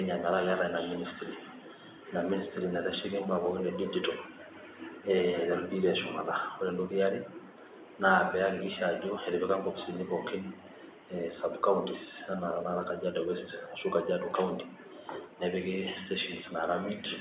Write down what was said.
ekenya, metaa keeta ina ministry naitasheki nene tokiting pooki edigital. Ore entoki eare neakikisha ajo etipika inkopisini pooki subcounties enaa taata Kajiado